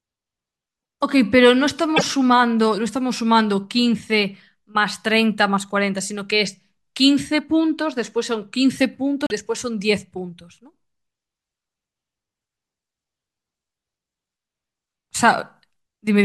Ok, pero no estamos sumando, no estamos sumando 15 más 30 más 40, sino que es 15 puntos, después son 15 puntos después son 10 puntos, ¿no? O sea, dime,